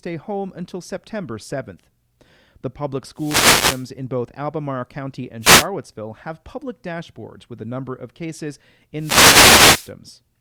stay home until September 7th. The public school systems in both Albemarle County and Charlottesville have public dashboards with the number of cases in their systems.